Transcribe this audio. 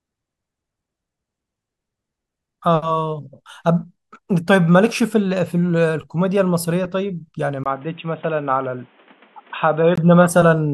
اه أب... طيب مالكش في ال... في ال... الكوميديا المصرية طيب يعني ما عدتش مثلا على ال- حبايبنا مثلا